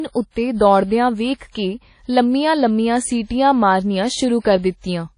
ਉਤੇ ਦੌੜਦੀਆਂ ਵੇਖ ਕੇ ਲੰਮੀਆਂ ਲੰਮੀਆਂ ਸੀਟੀਆਂ ਮਾਰਨੀਆਂ ਸੁ.ਰੂ ਕਰ ਦਿੱਤੀਆਂ.